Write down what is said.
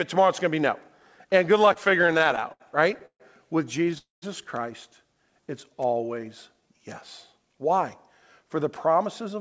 but tomorrow it's going to be no. And good luck figuring that out, right? With Jesus Christ, it's always yes. Why? For the promises